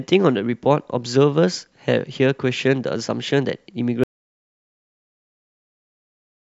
commenting on the report observers here questioned the assumption that immigration